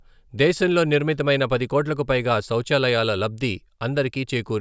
దేశంలో నిర్మితమైన పది కోట్లకు పైగా శౌచాలయాల లబ్ధి అందరికీ చేకూరింది.